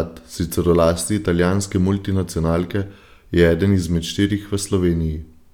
sicer v lasti italijanske multinacionalke, je eden izmed štirih v Sloveniji.